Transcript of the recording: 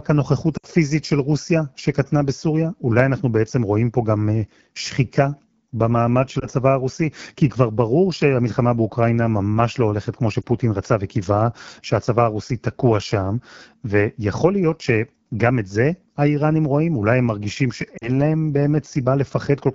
רק הנוכחות הפיזית של רוסיה שקטנה בסוריה? אולי אנחנו בעצם רואים פה גם שחיקה במעמד של הצבא הרוסי, כי כבר ברור שהמלחמה באוקראינה ממש לא הולכת כמו שפוטין רצה וקיווה, שהצבא הרוסי תקוע שם, ויכול להיות שגם את זה האיראנים רואים, אולי הם מרגישים שאין להם באמת סיבה לפחד כל